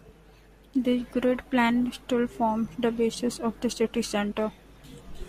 This grid plan still forms the basis of the city center.